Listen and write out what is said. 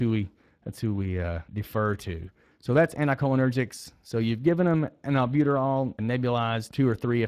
who we that's who we uh, defer to. So that's anticholinergics. So you've given them an albuterol, a nebulized two or three if